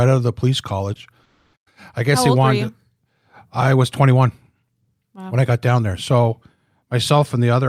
right out of the police college. I guess How they wanted I was 21 wow. when I got down there. So myself and the other